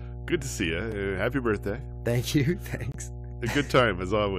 good to see you uh, happy birthday thank you thanks a good time as